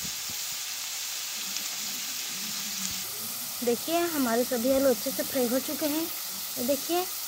देखिए हमारे सभी आलू अच्छे से फ्राई हो चुके हैं देखिए